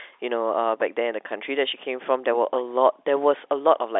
you know uh back then the country that she came from there were a lot there was a lot of